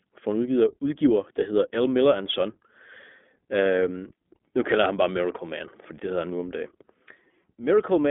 for en udgiver, udgiver der hedder L. Miller Son. Øhm, nu kalder jeg ham bare Miracle Man, fordi det hedder han nu om dagen. Miracle